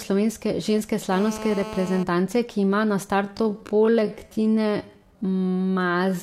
slovenske ženske slalomske reprezentance, ki ima na startu poleg Tine Maze